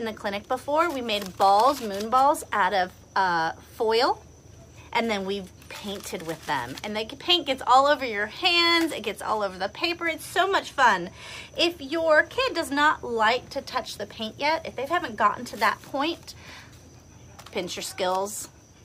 the clinic before. We made balls, moon balls, out of uh, foil, and then we've painted with them. And the paint gets all over your hands, it gets all over the paper, it's so much fun. If your kid does not like to touch the paint yet, if they haven't gotten to that point, pinch your skills